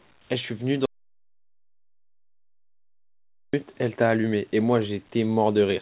Et je suis venu dans minutes, elle t'a allumé. Et moi, j'étais mort de rire.